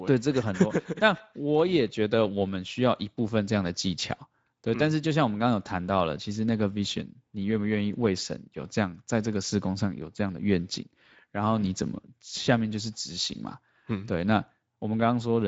对，这个很多，但我也觉得我们需要一部分这样的技巧。对，但是就像我们刚刚有谈到了，其实那个 vision，你愿不愿意为神有这样，在这个施工上有这样的愿景？然后你怎么下面就是执行嘛？嗯，对，那。我们刚刚说人